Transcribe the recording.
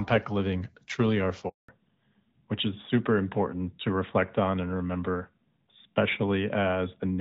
compact living truly are for, which is super important to reflect on and remember, especially as the